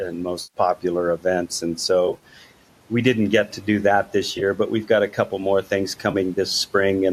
and most popular events. And so we didn't get to do that this year, but we've got a couple more things coming this spring and